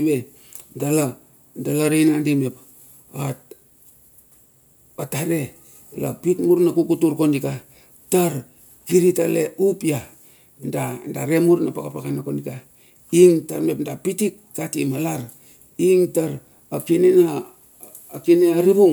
dala rei nandi, atare la pit mur na kukutur kondika tar kiri tale upia tar da remur napaka pakana kondika ing mep tar da ati kati malar. Ininge a kine arivung